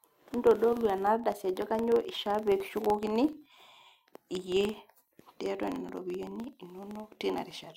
nitodolu enardasi ajo kanyioo ishaa pekishukokini, iyie tiatua nena ropiyiani inonok tinarishata